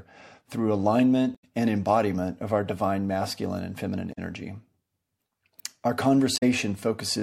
through alignment and embodiment of our divine masculine and feminine energy. Our conversation focuses